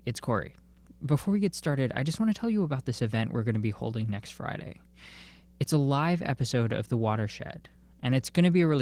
it's Corey. Before we get started, I just want to tell you about this event we're going to be holding next Friday. It's a live episode of The Watershed, and it's going to be a really